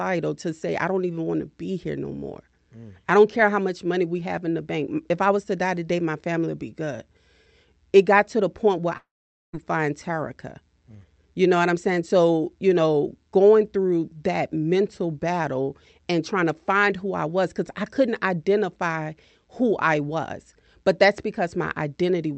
to say, I don't even want to be here no more. Mm. I don't care how much money we have in the bank. If I was to die today, my family would be good. It got to the point where find Terrica. You know what I'm saying? So, you know, going through that mental battle and trying to find who I was because I couldn't identify who I was. But that's because my identity